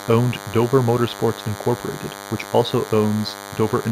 owned Dover Motorsports Incorporated, which also owns Dover